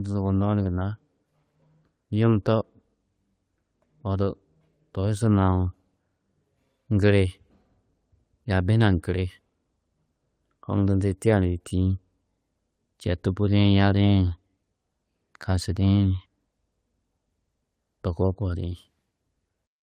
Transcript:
hokndundudo yugonnoó ni gunna yum to odu to hi su nau ŋgiri, yaabi hunã ŋgiri, hokndindi, tia ni yûtiĩ, četu budiĩ, yadiĩ, kasidiĩ, to koo kohidiĩ.